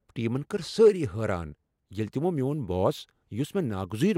ٹیمن کٔرۍ سٲری حٲران ییِلہ تِمو میون باس، یُس مےٚ ناگزیر